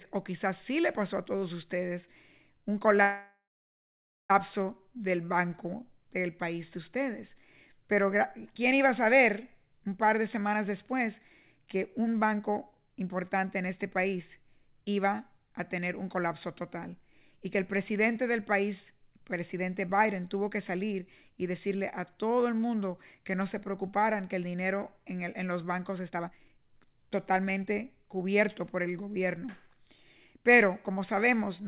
o quizás sí le pasó a todos ustedes un colapso del banco del país de ustedes. Pero ¿quién iba a saber un par de semanas después que un banco importante en este país iba a tener un colapso total? Y que el presidente del país, presidente Biden, tuvo que salir y decirle a todo el mundo que no se preocuparan, que el dinero en, en los bancos estaba totalmente cubierto por el gobierno. Pero, como sabemos,